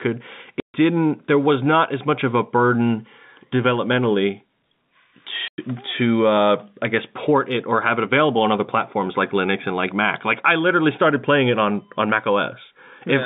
could, didn't, there was not as much of a burden developmentally to, to uh, I guess, port it or have it available on other platforms like Linux and like Mac. Like I literally started playing it on, on Mac OS. If